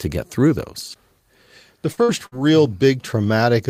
to get through those. The first real big traumatic